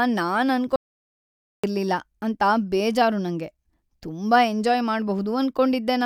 ನಾನ್‌ ಅನ್ಕೊಂಡಷ್ಟೇನು ಚೆನ್ನಾಗಿರ್ಲಿಲ್ಲ ಅಂತ ಬೇಜಾರು ನಂಗೆ. ತುಂಬಾ ಎಂಜಾಯ್‌ ಮಾಡ್ಬಹುದು ಅನ್ಕೊಂಡಿದ್ದೆ